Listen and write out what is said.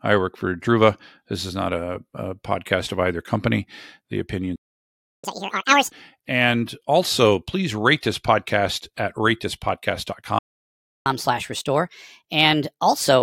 I work for Druva. This is not a, a, podcast of either company. The opinions that you hear are ours. And also, please rate this podcast at ratethispodcast.com slash restore. And also,